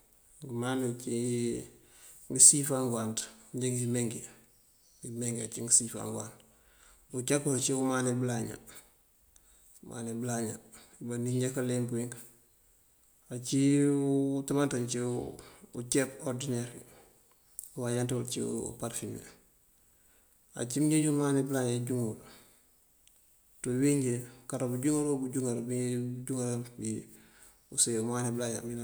umani cí ngëësifa ngëëwanţ dí ngíimengi, ngíimengi ací ngëësifa ngëëwanţ. Ucak cíiwun umani bëlañan, umani bëlañan uwí báaninjá këëleemp uwíink. untëëbanţin ací uceep uwí káanţijee, uwanjáanţin cíiwun uparëfume. Ací mëënjeej umani bëlaña amëënjúŋëwël ţí bëëwínjí, kar bëënjúŋëwël bëënjúŋar bí, bëënjúŋar bí use umani bëlaña diwu wí